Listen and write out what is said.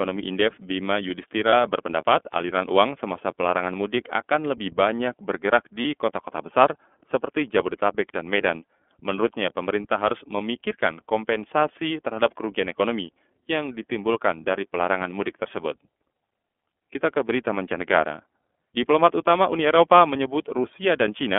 Ekonomi Indef Bima Yudhistira berpendapat aliran uang semasa pelarangan mudik akan lebih banyak bergerak di kota-kota besar seperti Jabodetabek dan Medan. Menurutnya pemerintah harus memikirkan kompensasi terhadap kerugian ekonomi yang ditimbulkan dari pelarangan mudik tersebut. Kita ke berita mancanegara. Diplomat utama Uni Eropa menyebut Rusia dan Cina